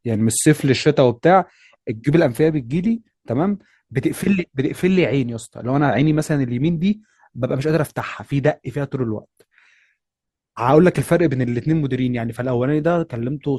يعني من الصيف للشتاء وبتاع الجيوب الانفيه بتجي لي تمام بتقفل لي بتقفل لي عين يا اسطى لو انا عيني مثلا اليمين دي ببقى مش قادر افتحها في دق فيها طول الوقت هقول لك الفرق بين الاثنين مديرين يعني فالاولاني ده كلمته